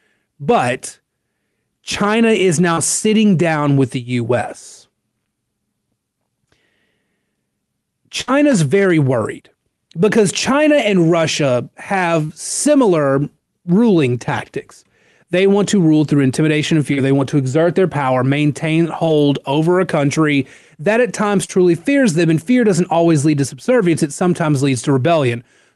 but China is now sitting down with the U.S. China's very worried because China and Russia have similar ruling tactics. They want to rule through intimidation and fear. They want to exert their power, maintain hold over a country that at times truly fears them. And fear doesn't always lead to subservience, it sometimes leads to rebellion.